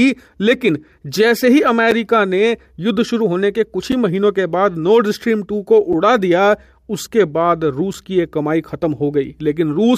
थी लेकिन जैसे ही अमेरिका ने युद्ध शुरू होने के कुछ ही महीनों के बाद नोर्ड स्ट्रीम टू को उड़ा दिया उसके बाद रूस की ये कमाई ख़त्म हो गई लेकिन रूस